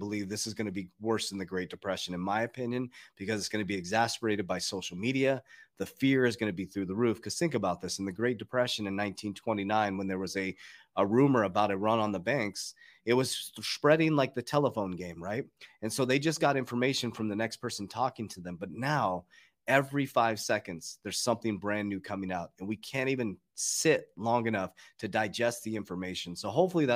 believe this is going to be worse than the Great Depression, in my opinion, because it's going to be exacerbated by social media. The fear is going to be through the roof. Because think about this in the Great Depression in 1929, when there was a, a rumor about a run on the banks, it was spreading like the telephone game, right? And so they just got information from the next person talking to them. But now every five seconds, there's something brand new coming out, and we can't even sit long enough to digest the information. So, hopefully,